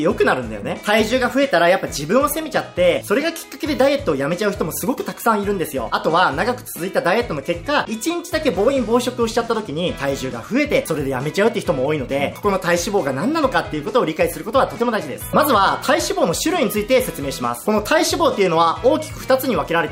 良くなるんだよね体重が増えたらやっぱ自分を責めちゃってそれがきっかけでダイエットをやめちゃう人もすごくたくくさんいるんですよあとは長く続いたダイエットの結果1日だけ暴飲暴食をしちゃった時に体重が増えてそれでやめちゃうって人も多いのでここの体脂肪が何なのかっていうことを理解することはとても大事ですまずは体脂肪の種類について説明しますこの体脂肪っていうのは大きく2つに分けられ